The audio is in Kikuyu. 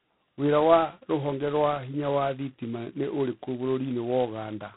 wira wa rũhonge rwa hinya wa thitima nĩ ũrĩkũ bũrũrĩĩnĩ wa Ũganda.